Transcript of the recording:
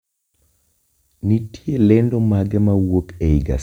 Nitie lendo mage mawuok ei